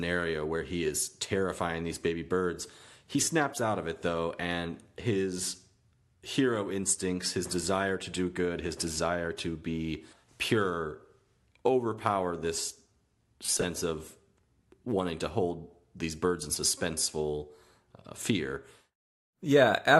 scenario where he is terrifying these baby birds. He snaps out of it, though, and his hero instincts, his desire to do good, his desire to be pure overpower this sense of wanting to hold these birds in suspenseful uh, fear. Yeah,